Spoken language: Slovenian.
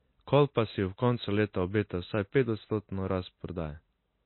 Kolpa si ob koncu leta obeta vsaj petodstotno rast prodaje.